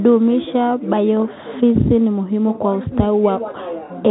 Kudumisha biodiversity ni muhimu kwa ustawi wa